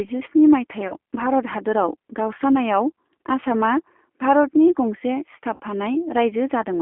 ब्रैजिस्नि मायथाइयाव भारत हादोरआ गावस्रानायाव, आसामआ भारतनि गंसे सिथाबफानाय रायजो जादोंमोन।